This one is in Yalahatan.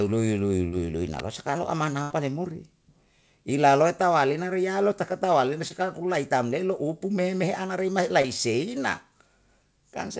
lui lui lui lui naka sakalo amanapa lembur yo, i laloeta walena reyalo saka tawalene se kakulaitam le lo upu me mehe anarima rima laiseina? Kan